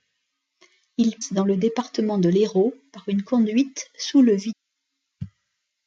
Il passe dans le département de l'Hérault par une conduite sous le